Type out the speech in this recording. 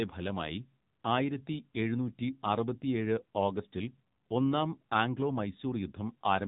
ഫലമായി ആയിരത്തി എഴുന്നൂറ്റി അറുപത്തിയേഴ്‌ ഓഗസ്റ്റിൽ ഒന്നാം ആംഗ്ലോ-മൈസൂർ യുദ്ധം